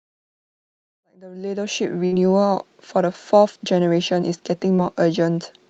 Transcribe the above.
IT looks like the leadership renewal for the fourth generation is getting more urgent